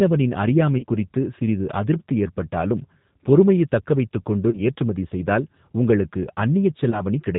மீனவனின் அறியாமை குறித்து சிறிது அதிருப்தி ஏற்பட்டாலும் பொறுமையை தக்க வைத்துக் கொண்டு ஏற்றுமதி செய்தால் உங்களுக்கு அந்நியச் செலாவணி